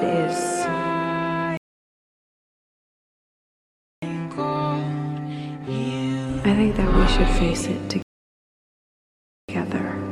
is. I think that we should face it together.